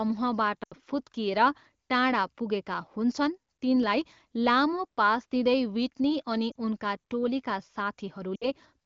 समूहबाट फुत्किएर टाडा पुगेका हुन्छन्, तिनलाई लामो पास दिँदै विट्नी अनि उनका टोलीका साथीहरूले